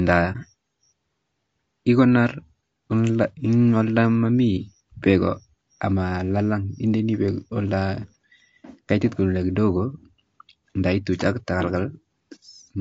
nda ikonor eng ole momi beeko ama lalang, indeni oldo ne kaitit kole kidogo nda ituuch ak takalkal[mmh].